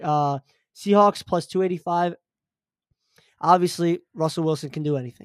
Uh, Seahawks plus 285. Obviously, Russell Wilson can do anything,